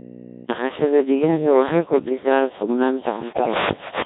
Dhaqashada digaaga waxay kordhisaa sugnaanta cuntada.